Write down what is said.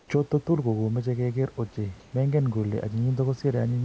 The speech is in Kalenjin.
choto tugul ko komechei kegeer ochei maingen kole ayinyindo kosirei anyinyindo